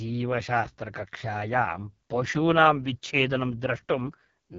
जीवशास्त्रकक्षायां पशूनां विच्छेदनं द्रष्टुं